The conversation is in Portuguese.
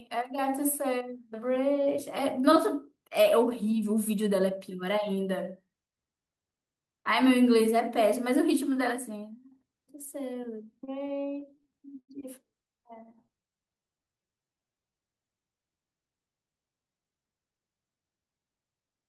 I got to celebrate. É, nossa, é horrível. O vídeo dela é pior ainda. Ai, meu inglês é péssimo, mas o ritmo dela é assim. To celebrate. a difference.